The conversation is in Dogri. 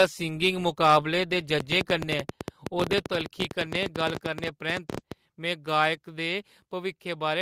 सिंगिंग मुकाबले दे जज्जें कन्नै ओह्दे तलखी कन्नै गल्ल करने परैंत में गायक दे भविक्खै बारै